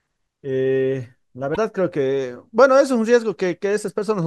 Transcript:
eh, la verdad creo que, bueno, eso es un riesgo que, que esas personas